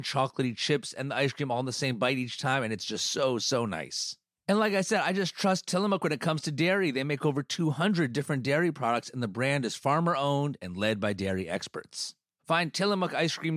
chocolatey chips and the ice cream all in the same bite each time, and it's just so, so nice. And like I said, I just trust Tillamook when it comes to dairy. They make over 200 different dairy products, and the brand is farmer owned and led by dairy experts. Find Tillamook ice cream